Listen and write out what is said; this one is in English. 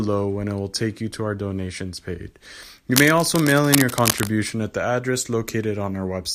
below and it will take you to our donations page. You may also mail in your contribution at the address located on our website.